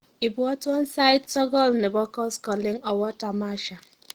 ibwotwon sait sogol nebo koskoleng awo tamasha